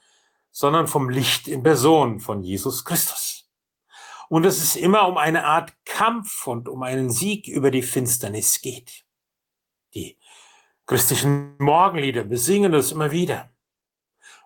sondern vom Licht in Person, von Jesus Christus. Und dass es immer um eine Art Kampf und um einen Sieg über die Finsternis geht. Die christlichen Morgenlieder besingen das immer wieder.